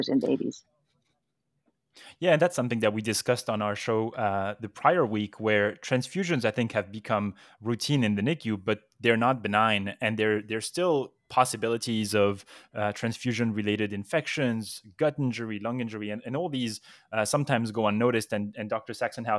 in babies. Yeah, and that's something that we discussed on our show uh, the prior week, where transfusions I think have become routine in the NICU, but they're not benign, and they're they're still possibilities of uh, transfusion related infections, gut injury, lung injury, and, and all these uh, sometimes go unnoticed. And, and Dr. Saxonhouse